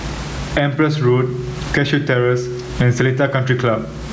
Empress Road Cashew Terrace and Seletar Country Club